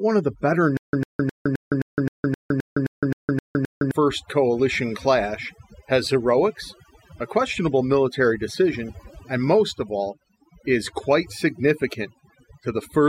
one of the better known First Coalition clash has heroics, a questionable military decision, and most of all, is quite significant to the further